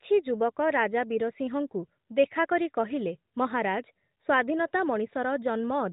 କିଛି ଯୁବକ ରାଜା ବୀରସିଂହଙ୍କୁ ଦେଖା କରି କହିଲେ, ‘ମହାରାଜ୍, ସ୍ଵାଧୀନତା ମଣିଷର ଜନ୍ମ